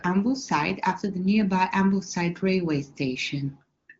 "Ambleside" after the nearby Ambleside railway station.